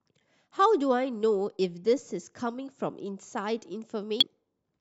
how do I know if this is coming from inside information